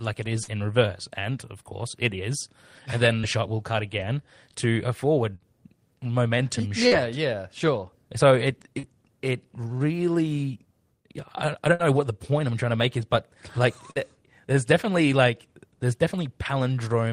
like it is in reverse, and of course it is, and then the shot will cut again to a forward momentum yeah, shot. Yeah, yeah, sure. So it it it really, I, I don't know what the point I'm trying to make is, but like. there's definitely like there's definitely palindrome